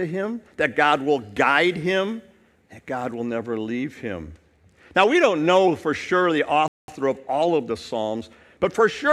him, that God will guide him, that God will never leave him. Now, we don't know for sure the author of all of the Psalms, but for sure